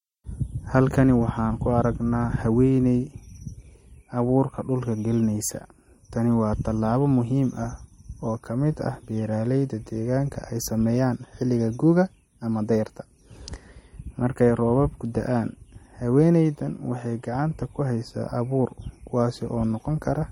Halkan waxaan ku aragnaa haweeney abuurka dhulka gelinaysa. Tani waa tallaabo muhiim ah oo ka mid ah beeraleyda deegaanka ay sameeyaan xilliga gu’ga ama dayrta, markay roobabku da’aan. Haweeneydan waxay gacanta ku haysaa abuur kuwaas oo noqon kara